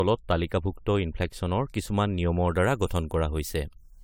তলত তালিকাভুক্ত ইনফ্লেক্সনৰ কিছুমান নিয়মৰ দ্বাৰা গঠন কৰা হৈছে।